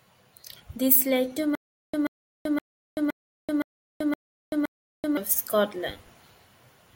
This led to of Scotland.